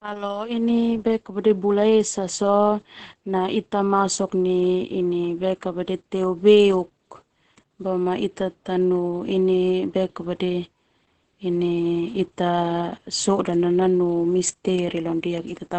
Kalo bula esa sona ita masok nai teu beuk ita soda na nanu misteri ita